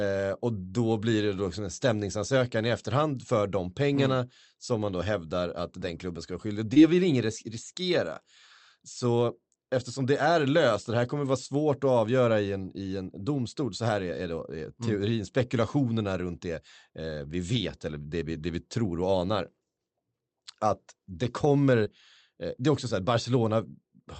Eh, och då blir det då liksom en stämningsansökan i efterhand för de pengarna mm. som man då hävdar att den klubben ska vara skyldig. Det vill ingen ris riskera. Så eftersom det är löst, det här kommer vara svårt att avgöra i en, i en domstol, så här är, är, då, är mm. teorin, mm. spekulationerna runt det eh, vi vet eller det vi, det vi tror och anar. Att det kommer, eh, det är också så här, Barcelona